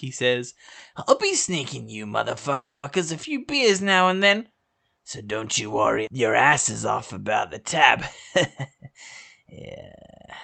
says, I'll be sneaking you motherfuckers a few beers now and then so don't you worry your asses off about the tab. yeah.